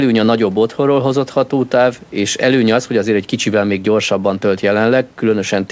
előny a nagyobb otthonról hozott hatótáv, és előny az, hogy azért egy kicsivel még gyorsabban tölt jelenleg, különösen